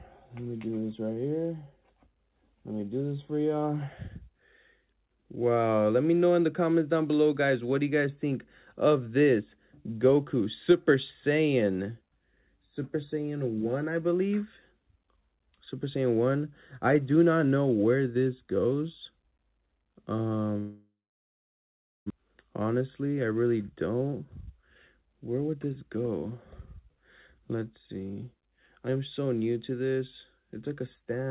let me do this right here. Let me do this for y'all. Wow, let me know in the comments down below, guys, what do you guys think of this Goku Super Saiyan? Super Saiyan 1, I believe. Super Saiyan 1. I do not know where this goes. Um, honestly, I really don't. Where would this go? Let's see. I'm so new to this. It's like a stand,